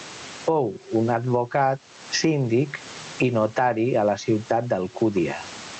Fou un advocat, síndic i notari a la ciutat d'Alcúdia.